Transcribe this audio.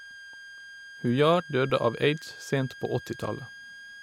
Hujar døde av aids sent på 80-tallet.